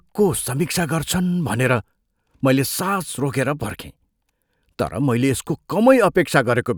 लेखको समीक्षा गर्छन् भनेर मैले सास रोकेर पर्खेँ, तर मैले यसको कमै अपेक्षा गरेको